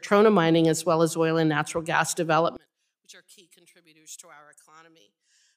trona mining as well as oil and natural gas development, which are key contributors to our economy.